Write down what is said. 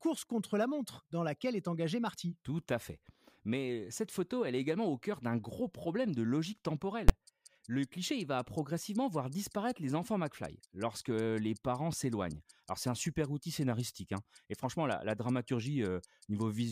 course contre la montre dans laquelle est engagé Marty. Tout à fait. Mais cette photo, elle est également au cœur d'un gros problème de logique temporelle. Le cliché, il va progressivement voir disparaître les enfants McFly lorsque les parents s'éloignent. Alors c'est un super outil scénaristique, hein. et franchement la, dramaturgie au euh, niveau visuel,